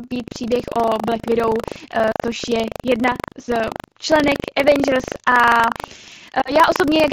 být příběh o Black Widow, eh, což je jedna z členek Avengers a eh, já osobně, jak